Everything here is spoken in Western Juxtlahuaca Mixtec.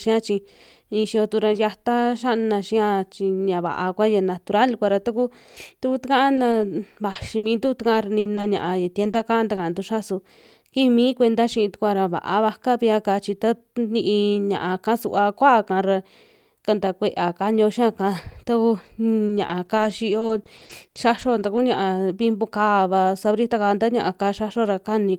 xia chi i'i yiyotu ra yataa xianuna xiiya chi ña'a vaa kua ya natural kua'ra taku, tau takaa na vaximintu takaa ra nina ña'a ya tienda'ka takantu xia su kii mi kueta xii tukua ra vaa kuakuavia'ka chi ta ni'i ña'aka suva kuaaka ra ka nta kue'eva kaniyo xiiya'ka, tauu ñiaaka xiiyo, xiaxio taku ñia'a bimbo'kava, sabrita'ka nta ñia'a xiaxio ra kani